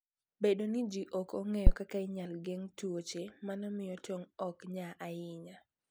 Bedo ni ji ok ong'eyo kaka inyalo geng' tuoche, mano miyo tong' ok nya ahinya.